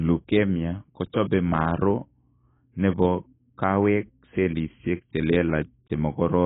leukemia kochobe marrow nebo kaweek cellisiek chelelach chemakoron